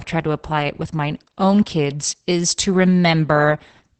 tried to apply it with my own kids, is to remember